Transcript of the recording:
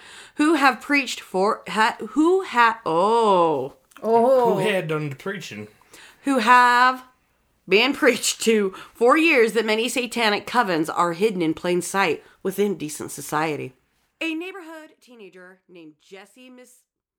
Who have preached for ha, who had? oh oh who had done the preaching? Who have Ban preached to for years that many satanic covens are hidden in plain sight within decent society. A neighborhood teenager named Jesse Miss